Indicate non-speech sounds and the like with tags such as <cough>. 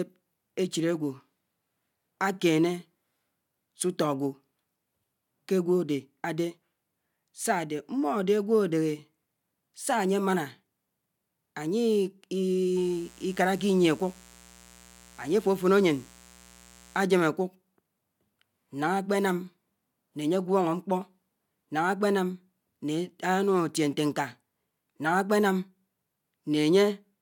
dèp échid ágwò ákènè sùtó ágwò ké ágwò ádè sá ádè mmódè ágwò ádèhè sá ányè ámáná ányè <hesitation> ikárákè inyiè ákùk, ányè áfòfòn ányén ájèm ákùk nágná ákpè nám né ányè agwóñó mkpò, nághà ákpè nám né ánùn átiẽ ntẽ nká, nághá ákpè nám né ányè